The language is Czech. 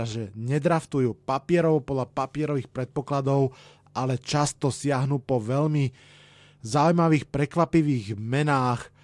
že nedraftujú papierov podľa papierových predpokladov, ale často siahnu po veľmi zaujímavých, prekvapivých menách.